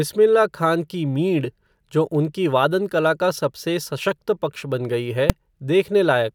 बिस्मिल्ला खान की मींड़, जो उनकी वादन कला का सबसे सशक्त पक्ष बन गई है, देखने लायक